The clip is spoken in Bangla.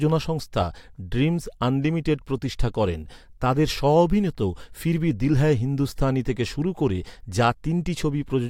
সংস্থা, ড্রিমজ আনলিমিটেড প্রতিষ্ঠা করেন। তাদের স্ব অভিনীত ‘ফির ভি দিল হ্যায় হিন্দুস্তানি থেকে শুরু করে যা তিনটি ছবি প্রযোজনা